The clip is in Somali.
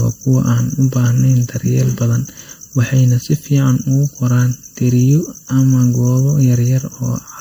waa kuwo aan u baahnayn daryeel badan, waxayna si fiican ugu koraan dheriyo ama goobo yar yar oo